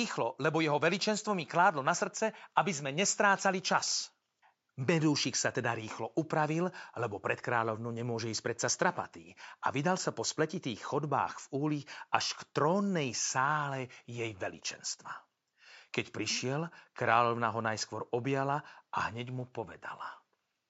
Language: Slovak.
rýchlo, lebo jeho veličenstvo mi kládlo na srdce, aby sme nestrácali čas. Medúšik sa teda rýchlo upravil, lebo pred kráľovnu nemôže ísť predsa strapatý a vydal sa po spletitých chodbách v úli až k trónnej sále jej veličenstva. Keď prišiel, kráľovna ho najskôr objala a hneď mu povedala.